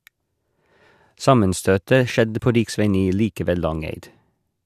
Sammenstøtet skjedde på riksvei 9 like ved Langeid.